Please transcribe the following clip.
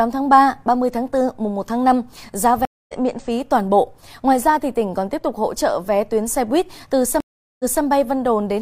8 tháng 3, 30 tháng 4, mùng 1 tháng 5, giá vé miễn phí toàn bộ. Ngoài ra thì tỉnh còn tiếp tục hỗ trợ vé tuyến xe buýt từ sân bay Vân Đồn đến